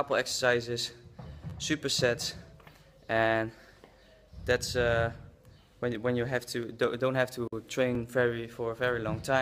couple exercises, supersets, and that's uh, when you, when you have to don't have to train very for a very long time,